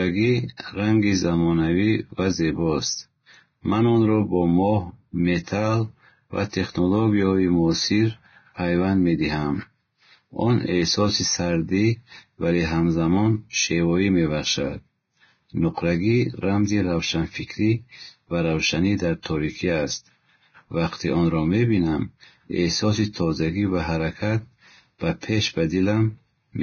Нуқрагӣ ранги замонавӣ ва зебост. Ман онро бо моҳ, металл ва технологияҳои муосир пайванд медиҳам. Он эҳсоси сардӣ, вале ҳамзамон шевоӣ мебахшад. Нуқрагӣ рамзи равшанфикрӣ ва равшанӣ дар торикӣ аст. Вақте онро мебинам, эҳсоси тозагӣ ва ҳаракат ба пеш ба дилам